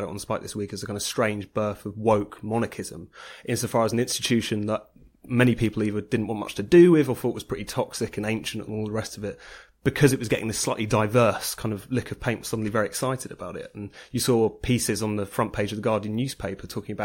it on Spiked this week as a kind of strange birth of woke monarchism, insofar as an institution that many people either didn't want much to do with or thought was pretty toxic and ancient and all the rest of it because it was getting this slightly diverse kind of lick of paint was suddenly very excited about it and you saw pieces on the front page of the guardian newspaper talking about